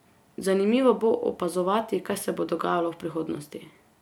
Zanimivo bo opazovati, kaj se bo dogajalo v prihodnosti.